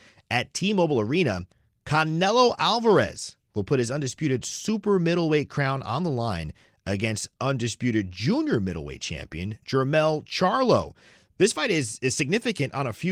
at T Mobile Arena. Canelo Alvarez will put his undisputed super middleweight crown on the line against undisputed junior middleweight champion Jermel Charlo. This fight is, is significant on a few